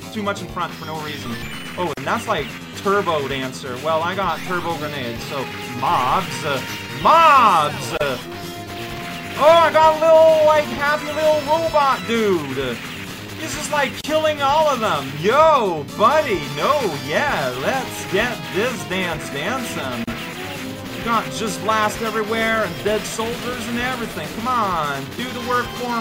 too much in front for no reason. Oh, and that's like Turbo Dancer. Well, I got Turbo grenades. so mobs. Uh, mobs! Uh, oh, I got a little, like, happy little robot dude. This is like killing all of them. Yo, buddy, no, yeah, let's get this dance dancing. Got just blast everywhere and dead soldiers and everything. Come on, do the work for